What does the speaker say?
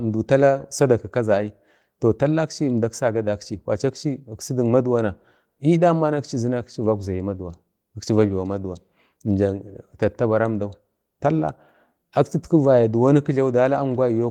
pira sadak kaza'ai talaksi əmdak saga daksi kwari aksi iksudu maduwana idanba aksi jina aksi vagzayi maduwa akchi vajliwi amaduwa jak Tattabaramdau tala akichiku vaya duwoni kijlawu dala angwagiyo